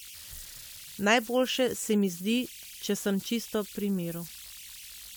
Najboljše se mi zdi, če sem čisto pri miru.